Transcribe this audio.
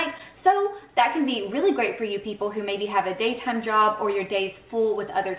So that can be really great for you people who maybe have a daytime job or your day's full with other